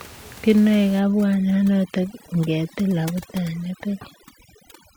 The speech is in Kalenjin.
Kinae kabwanaa notok ingetiil abutaniet oriit.